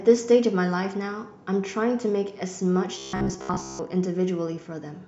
this stage of my life now I'm trying to make as much time as possible individually for them